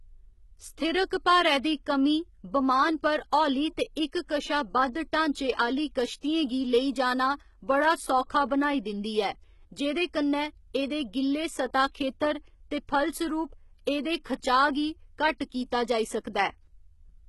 स्थिरक भारै दी कमीं बमान पर हौली ते इक कशा बद्ध ढाँचे आह्‌ली किश्तियें गी लेई जाना बड़ा सौखा बनाई दिंदी ऐ, जेह्‌दे कन्नै एह्‌‌‌दे गिल्ले सतह खेतर ते फलसरूप, एह्‌‌‌दे खचाऽ गी घट्ट कीता जाई सकदा ऐ।